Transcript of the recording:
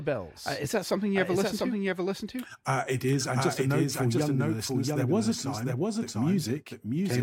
Bells. Uh, is that something you ever listen to? Uh, it is. And just a note for younger listeners there was a time that music